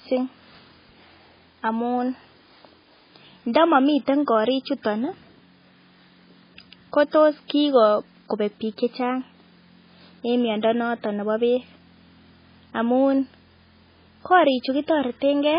mising amun ndo momi korichuton kotos kigobek biik chechnag en miando noton nebo beek. Amun korichu kitoretenge